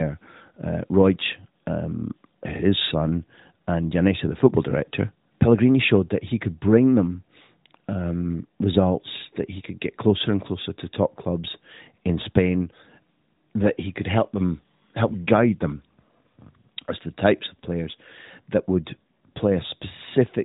uh, um, his son, and Llaneza, the football director, Pellegrini showed that he could bring them um, results, that he could get closer and closer to top clubs in Spain, that he could help them, help guide them as the types of players that would play a specific